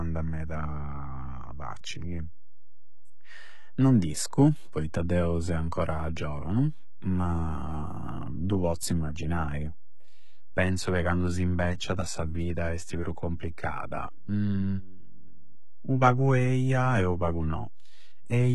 meda faccilli. Non d'iscu, poitta deu seu ancora giovanu, ma du pozzu immaginai. Penzu che candu s'imbecciada sa vida esti pru compliccada? U pagu eia e u pagu no. Eia